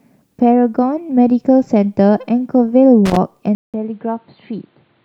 Paragon Medical Centre Anchorvale Walk and Telegraph Street